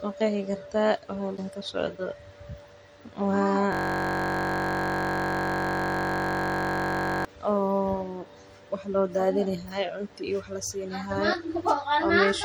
Ma qeexi kartaa waxa halkan kasocdo waa oo cunto lasiini haayo.